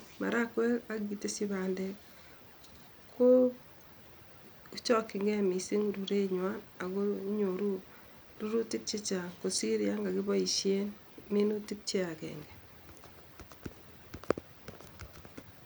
marakweek ak itesyi pandeek, kochakyinge misiing rurenywan ago inyoru rurutik chechang' kosir yon kokiboisien minutik che agenge